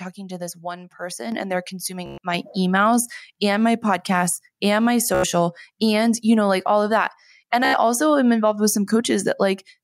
talking to this one person and they're consuming my emails and my podcast and my social and you know like all of that and also am involved with some coaches that like